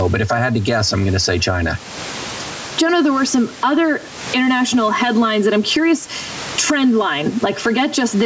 But if I had to guess, I'm going to say China. Jonah, there were some other international headlines that I'm curious trend line. Like, forget just